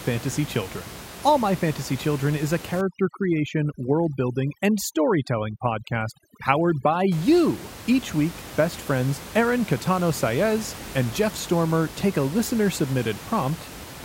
Fantasy Children. All My Fantasy Children is a character creation, world building, and storytelling podcast powered by you. Each week, best friends Aaron Catano Saez and Jeff Stormer take a listener submitted prompt